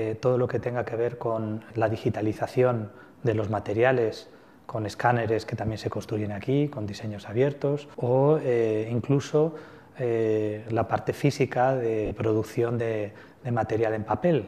eh, todo lo que tenga que ver con la digitalización de los materiales con escáneres que también se construyen aquí, con diseños abiertos, o eh, incluso eh, la parte física de producción de, material en papel,